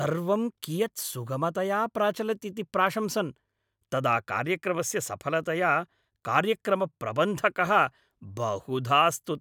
सर्वं कियत् सुगमतया प्राचलत् इति प्राशंसन् तदा कार्यक्रमस्य सफलतया कार्यक्रमप्रबन्धकः बहुधा स्तुतः।